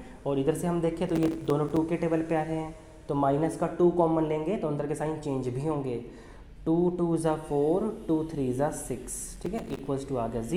और इधर से हम देखें तो ये दोनों टू के टेबल पे आ रहे हैं तो माइनस का टू कॉमन लेंगे तो अंदर के साइन चेंज भी होंगे टू टू ज़ा फोर टू थ्री ज़ा सिक्स ठीक है इक्वल्स टू आ गया